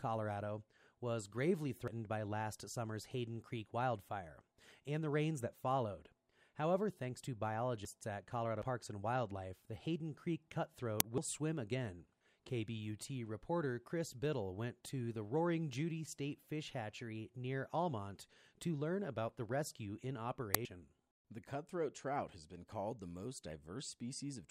Colorado, was gravely threatened by last summer's Hayden Creek wildfire and the rains that followed. However, thanks to biologists at Colorado Parks and Wildlife, the Hayden Creek cutthroat will swim again. KBUT reporter Chris Biddle went to the Roaring Judy State Fish Hatchery near Almont to learn about the rescue in operation. The cutthroat trout has been called the most diverse species of